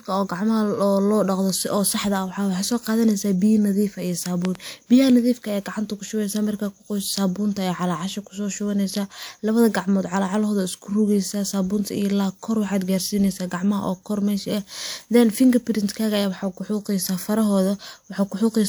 oo gacmaha loo dacdo sii oo saxda waxa waye waxa sogadaneysa biyo nafika ah iyo sabun biyaha nafka ayad gacanta, kushubeysa marka aad kuqoyso sabunta aya calacasha kusoshubaneysa labada gacan calacalo ayad isku rugeysa sabunta ila iyo kor waxad garsineysa gacmaha oo kor mesha, eeh then fingerprint aya waxad kuxoqeysa farahoda, waxad kuxoqeysa